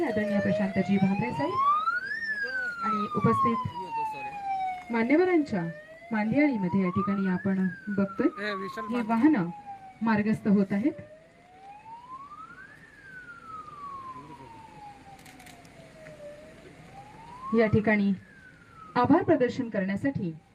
आदरणीय प्रशांतजी भांबरे साहेब आणि उपस्थित मान्यवरांच्या मांदियाळीमध्ये या ठिकाणी आपण बघतोय ही वाहनं मार्गस्थ होत आहेत या ठिकाणी आभार प्रदर्शन करण्यासाठी